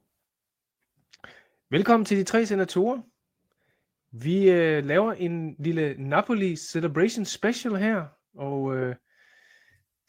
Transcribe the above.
Velkommen til de tre senatorer. Vi øh, laver en lille Napoli Celebration Special her, og øh,